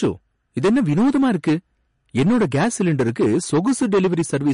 இதென்ன வினோதமா இருக்கு! என்னோட கேஸ் சிலிண்டருக்கு சொகுசு டெலிவரி